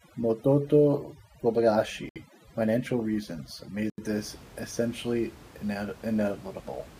Makoto Kobayashi, "financial reasons" made the decision inevitable.